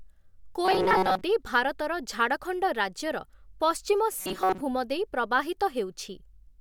କୋୟେନା ନଦୀ ଭାରତର ଝାଡ଼ଖଣ୍ଡ ରାଜ୍ୟର ପଶ୍ଚିମ ସିଂହଭୂମ ଦେଇ ପ୍ରବାହିତ ହେଉଛି ।